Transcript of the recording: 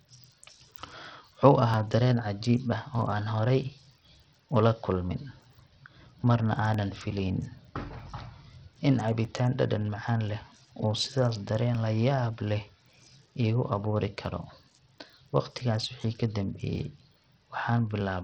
Wuxuu ahaa dareen cajiib ah oo aanan horay u la kulmin, marna aanan fileynin in cabitaan dhadhan macaan leh uu sidaas dareen layaab leh igu abuuri karo. Waqtigaas wixii ka dambeeyay waxaan bilaabay